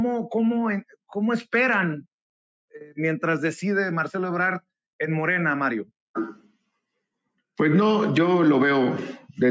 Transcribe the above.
¿Cómo, cómo esperan eh, mientras decide Marcelo Ebrard en Morena, Mario? Pues no, yo lo veo